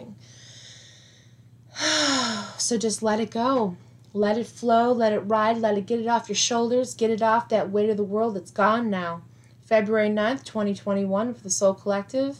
So just let it go. Let it flow, let it ride, let it get it off your shoulders, get it off that weight of the world it has gone now. February 9th, 2021, for the Soul Collective,